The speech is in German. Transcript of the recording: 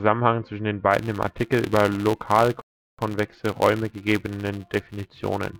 Zusammenhang zwischen den beiden im Artikel über lokalkonvexe Räume gegebenen Definitionen.